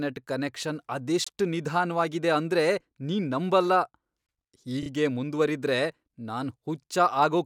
Connection ಅದೆಷ್ಟ್ ನಿಧಾನ್ವಾಗಿದೆ ಅಂದ್ರೆ ನೀನ್ ನಂಬಲ್ಲ. ಹೀಗೇ ಮುಂದ್ವರಿದ್ರೆ ನಾನ್ ಹುಚ್ಚ